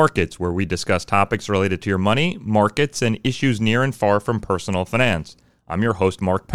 Markets, where we discuss topics related to your money, markets, and issues near and far from personal finance. I'm your host, Mark